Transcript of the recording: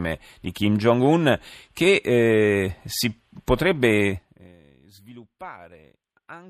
di Kim Jong-un, che si potrebbe sviluppare anche